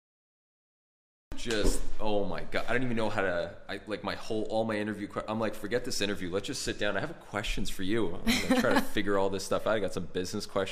just oh my god i don't even know how to I, like my whole all my interview i'm like forget this interview let's just sit down i have questions for you i'm gonna try to figure all this stuff out i got some business questions